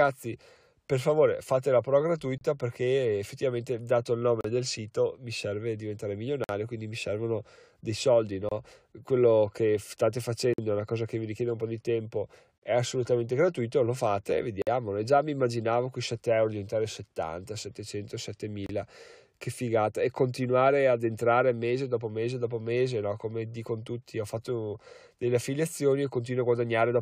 ragazzi, per favore fate la prova gratuita perché effettivamente dato il nome del sito mi serve diventare milionario quindi mi servono dei soldi no? quello che state facendo è una cosa che vi richiede un po' di tempo è assolutamente gratuito lo fate e vediamo e già mi immaginavo qui 7 euro diventare 70 700 7000 che figata e continuare ad entrare mese dopo mese dopo mese no? come dicono tutti ho fatto delle affiliazioni e continuo a guadagnare